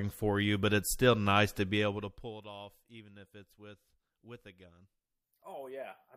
for you, but it's still nice to be able to pull it off, even if it's with with a gun. Oh yeah, I